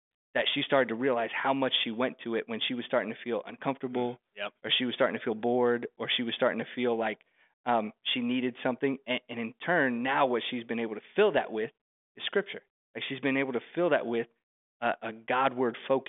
that she started to realize how much she went to it when she was starting to feel uncomfortable yep. or she was starting to feel bored or she was starting to feel like um, she needed something. And, and in turn, now what she's been able to fill that with is scripture. Like she's been able to fill that with a, a word